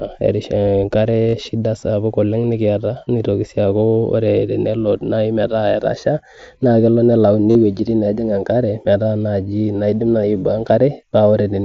enkare shida sapuk nikiata, nelo nai ometa etasha na kelo nelauni wuejitin najing enkare naidim naji aiboo enkare ore